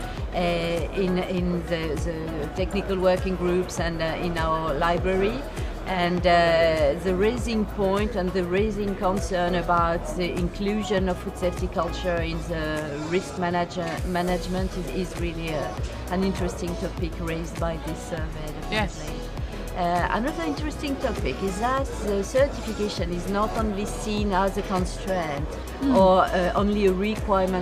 uh, in in the, the, technical working groups and uh, in our library and uh, the raising point and the raising concern about the inclusion of food safety culture in the risk manager, management is, is really a, uh, an interesting topic raised by this survey. Definitely. Yes. Uh, another interesting topic is that the certification is not only seen as a constraint mm. or uh, only a requirement